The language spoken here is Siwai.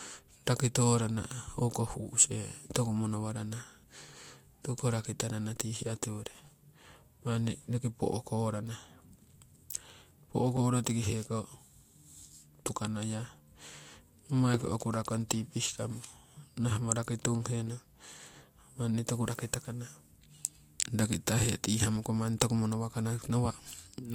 raki torana hoko hu'see, toku monowarana toku ko rakitarana tii hiya tiwori manni roki po'korana pokoro tiki heko tukana yaa. Nommai ko okura kong tii pihkamo nahamo raki tunghe manni toku raki takana, rakitahe tihamoko manni toku mono wakana roki nawa'